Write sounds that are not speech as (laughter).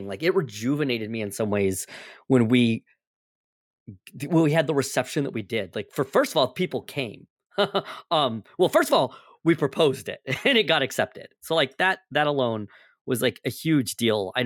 like it rejuvenated me in some ways when we when we had the reception that we did like for first of all people came (laughs) um well first of all we proposed it (laughs) and it got accepted so like that that alone was like a huge deal i